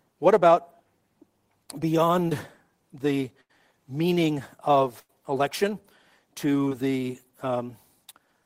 What about beyond the meaning of election to the um,